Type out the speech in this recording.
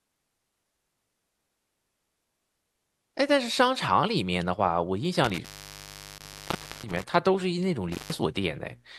哎，但是商场里面的话，我印象它都是一那种锁店的，